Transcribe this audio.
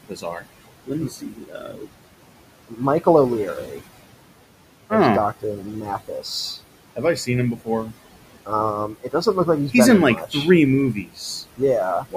bizarre. Let me hmm. see. Uh... Michael O'Leary is mm. Doctor Mathis. Have I seen him before? Um, it doesn't look like he's. He's in like much. three movies. Yeah.